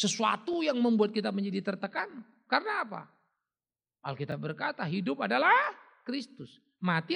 sesuatu yang membuat kita menjadi tertekan. Karena apa? Alkitab berkata hidup adalah Kristus. Mati